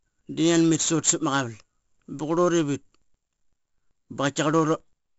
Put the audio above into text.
de yan mit sot sap maqaval baqurorivit ba